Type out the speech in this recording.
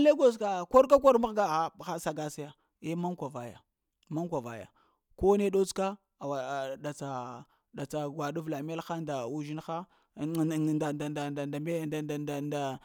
legos ka kor ka kol ka kor mahga, a saga sayo, eh mankwa vaya, mankwa vaya ko ne ɗots ka, va datsa, datsa gwaɗ avla melha nɗa uzhinha ŋ nda-nda-nda-nda me nda nda nda-nda